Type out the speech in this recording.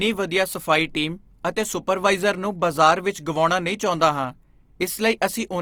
ਵਧੀਆ ਸਫਾਈ ਟੀਮ ਅਤੇ ਸੁਪਰਵਾਈਜ਼ਰ ਨੂੰ ਬਾਜ਼ਾਰ ਵਿੱਚ ਗੁਆਉਣਾ ਨਹੀਂ ਚਾਹੁੰਦਾ ਹਾਂ। ਇਸ ਲਈ, ਅਸੀਂ